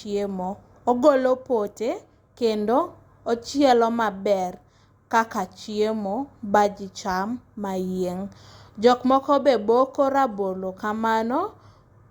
chiemo. Ogolo pote kendo ochielo maber kaka chiemo maji cham mayieng'. Jok moko be boko rabolo kamano,